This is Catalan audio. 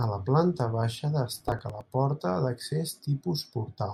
A la planta baixa destaca la porta d'accés tipus portal,